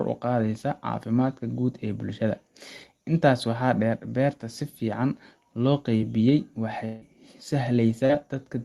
u qaadaysa caafimaadka guud ee bulshada. Intaas waxaa dheer, beerta si fiican loo qaybiyey waxay u sahlaysaa dadka